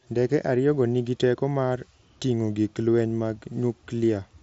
ndeke ariyogo nigi teko mar ting'o gik lweny mag nyuklia.